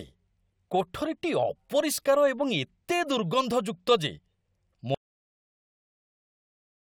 କୋଠରୀଟି ଅପରିଷ୍କାର ଏବଂ ଏତେ ଦୁର୍ଗନ୍ଧଯୁକ୍ତ ଯେ